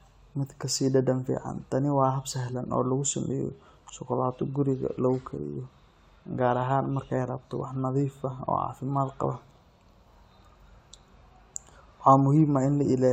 mid ka sii dhadhan fiican. Tani waa hab sahlan oo lagu sameeyo shukulaato guriga lagu kariyo, gaar ahaan marka aad rabto wax nadiif ah oo caafimaad qaba. Waxaa muhiim ah in la